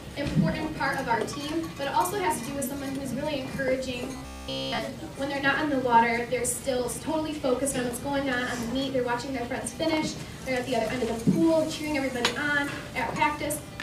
important part of our team, but it also has to do with someone who's really encouraging and when they're not in the water, they're still totally focused on what's going on on the meet. They're watching their friends finish. They're at the other end of the pool, cheering everybody on.